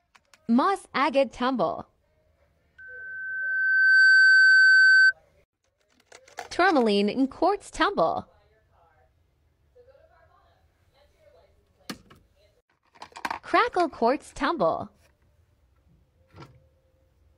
Moss agate tumble. Tourmaline and quartz tumble. Crackle quartz tumble.